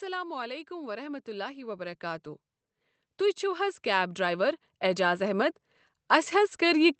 اَسَلامُ عَلیٚکُم وَرَحمَتُللٰہِ وَبَرَکاتُہوٗ تُہۍ چھُو حظ کیب ڈرٛیوَر ایٚجاز احمَد اَسہِ حظ کَریٚیہِ یہِ